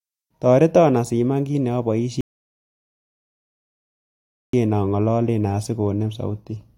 Toreton asiman kiit naboishen angololen asigonem sautit